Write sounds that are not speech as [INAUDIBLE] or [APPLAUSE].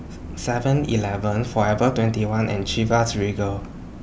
[NOISE] Seven Eleven Forever twenty one and Chivas Regal